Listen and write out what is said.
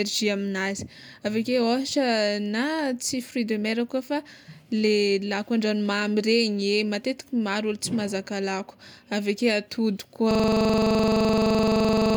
alerzia aminazy aveke ôhatra na tsy fruit de mer koa fa le lako an-dranomamy regny, e matetiky maro olo tsy mahazaka lako, aveke atody koa,